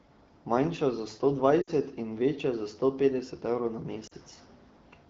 Manjša za sto dvajset in večja za sto petdeset evrov na mesec.